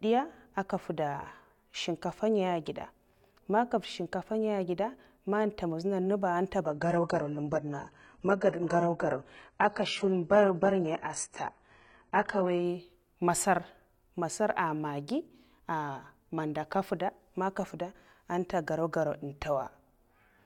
ndiya' aka fwuda shinkaf'ngaya ngidde man ka fwuda ndiya ngaya egeda, man ntomodzina nteba garo'garo zlembad nenga man ged garo'garo aka shum mber mber ngaya asata aka nwaiy masar'masar a magi ah manda'kafda man kafwuda nte garo'garo ntawa.